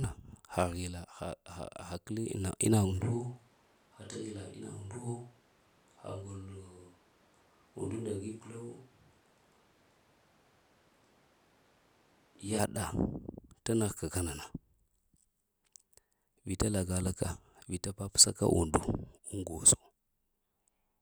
ha hila ha ha ha h kəlu ina ina undu wo ha t hila ina unduwo, ha ŋolo undu nda v gla wo. yaɗa t negh ka kana na, vita lagalaka, vita papsa ka undu ŋ gozo.